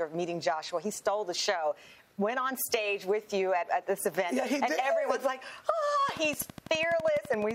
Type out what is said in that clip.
of meeting Joshua. He stole the show went on stage with you at, at this event. Yeah, and did. everyone's like, oh, he's fearless, and we